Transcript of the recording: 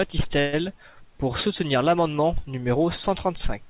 Battistel, pour soutenir l’amendement numéro cent trente-cinq.